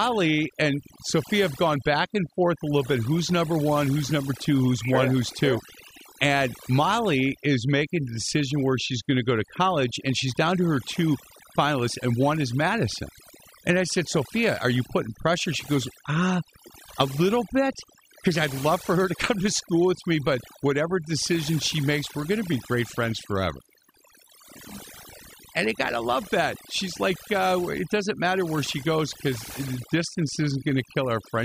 Molly and Sophia have gone back and forth a little bit. Who's number one? Who's number two? Who's sure, one? Who's two? Sure. And Molly is making a decision where she's going to go to college, and she's down to her two finalists, and one is Madison. And I said, Sophia, are you putting pressure? She goes, ah, a little bit, because I'd love for her to come to school with me, but whatever decision she makes, we're going to be great friends forever. Mm-hmm. And it gotta love that. She's like, uh, it doesn't matter where she goes because the distance isn't going to kill our